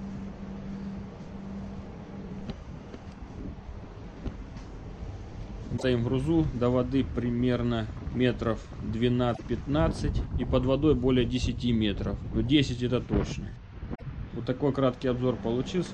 стоим в грузу, до воды примерно метров 12-15 и под водой более 10 метров. Но ну, 10 это точно. Вот такой краткий обзор получился.